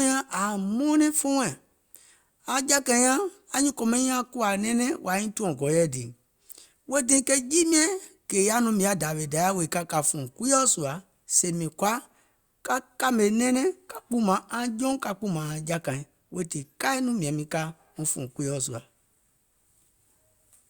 nyaŋ ȧŋ yaȧ mɔɔnɛŋ fuɔŋ wɛɛ̀ŋ, aŋ jɔ̀àkàiŋ nyȧŋ, anyuùŋ kòmaŋ nyiŋ nyȧŋ kuwȧ nɛɛnɛŋ wèè aŋ nyiŋ tùȧŋ gɔ̀ɔ̀yɛ dìì, weètii ke jii miɛ̀ŋ kè yaȧ nɔŋ mìŋ yaȧ dȧȧwè Dayà wèè ka kȧ fùɔ̀ŋ kuiɔ̀ sùà, sèè mìŋ kɔ̀à ka kȧmè nɛɛnɛŋ ka kpùùmȧŋ aŋ jɔùŋ, ka kpùùmȧŋ aŋ jɔ̀ȧkȧìŋ, weètii kai nɔŋ miȧŋ miŋ ka fùɔ̀ŋ kuiɔ̀ sùȧ